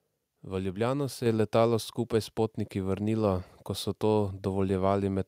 V Ljubljano se je letalo skupaj s potniki vrnilo, ko so to dovoljevali